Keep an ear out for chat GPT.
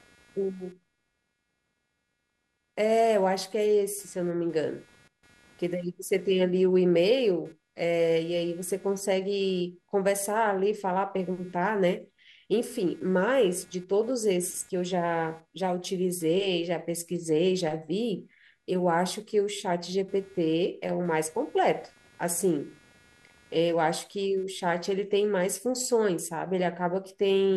o, é, eu acho que é esse, se eu não me engano. que daí você tem ali o e-mail, é, e aí você consegue conversar ali, falar, perguntar, né? Enfim, mas de todos esses que eu já, já utilizei, já pesquisei, já vi, eu acho que o chat GPT é o mais completo. Assim, eu acho que o chat ele tem mais funções, sabe? Ele acaba que tem,